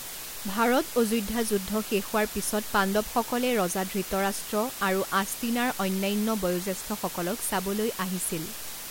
ভাৰত অযোধ্যা যুদ্ধ শেষ হোৱাৰ পিছত পাণ্ডৱসকলে ৰজা ধৃতৰাষ্ট্ৰ আৰু আষ্টিনাৰ অন্যান্য বয়োজ্যেষ্ঠসকলক চাবলৈ আহিছিল।